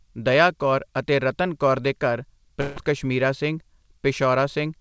ਦਯਾ ਕੌਰ ਅਤੇ ਰਤਨ ਕੌਰ ਦੇ ਘਰ ਪ੍ਰਿੰਸ ਕਸ਼ਮੀਰਾ ਸਿੰਘ, ਪਿਸ਼ਾਊਰਾ ਸਿੰਘ